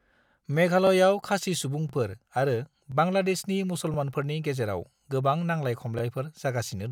मेघालयाव खासी सुबुंफोर आरो बांग्लादेशनि मुसलमानफोरनि गेजेराव गोबां नांलाय-खमलायफोर जागासिनो